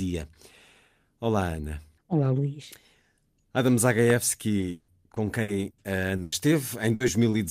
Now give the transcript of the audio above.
Olá, Ana. Olá, Luís. Adam Zagajewski, com quem a Ana esteve em 2018